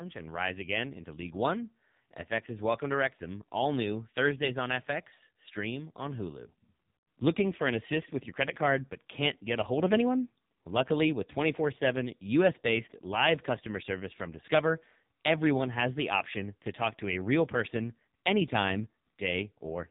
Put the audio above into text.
and rise again into League One? FX is Welcome to Wrexham, all new, Thursdays on FX, stream on Hulu. Looking for an assist with your credit card but can't get a hold of anyone? Luckily, with 24 7 US based live customer service from Discover, everyone has the option to talk to a real person anytime, day or